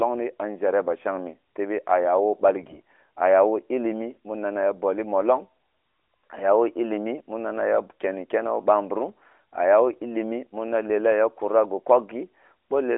mollong, ya pakna poroh woh mollongri ah nzhareh ba shellengmeh tebe ah ya woh balgi, ah ya woh ilimi mu nana ya bolli mollong, ah ya woh ilimi mu nana keni keneh woh babirim, ah ya woh ilimi munana lelah ya kuro go kok gi, boh lelah